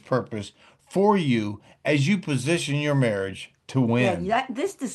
purpose for you as you position your marriage to win. Yeah, that, this